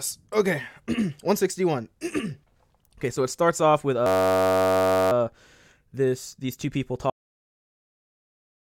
ass. Okay, 161. okay, so it starts off with uh this these two people talking.